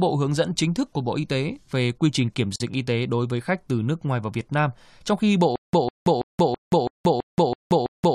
bộ hướng dẫn chính thức của Bộ Y tế về quy trình kiểm dịch y tế đối với khách từ nước ngoài vào Việt Nam, trong khi bộ